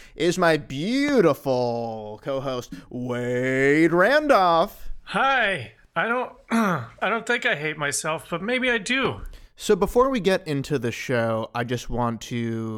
is my beautiful co host, Wade Randolph. Hi. I don't I don't think I hate myself, but maybe I do. So before we get into the show, I just want to